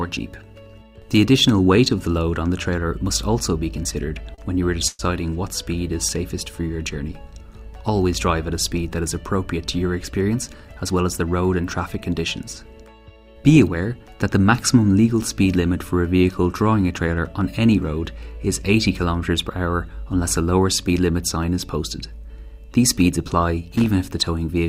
or jeep. The additional weight of the load on the trailer must also be considered when you are deciding what speed is safest for your journey. Always drive at a speed that is appropriate to your experience as well as the road and traffic conditions. Be aware that the maximum legal speed limit for a vehicle drawing a trailer on any road is 80 km per hour unless a lower speed limit sign is posted. These speeds apply even if the towing